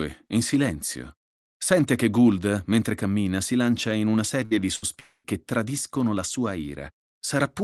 in silenzio. Sente che Gould, mentre cammina, si lancia in una serie di sospiri che tradiscono la sua ira. Sarà pure